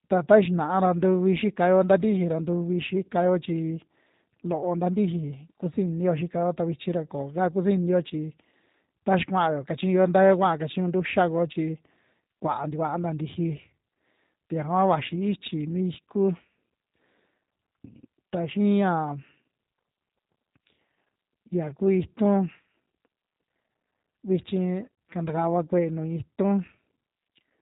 Ta taa xinaa ra ntuvii xikao nta tiji ra ntuvi xikao chii loo nta tiji kusinio xikao, vichi ra koo ka kusinio chii ta xia kuao kachiñuo nta yo kuaa kachiñu ntuxa kuo chi kuaa ntikua nta ntiji ta yaka kua vaxi ichii mi iku, ta xii yaa ya ku it, vichi katukava kue'e nuu itun,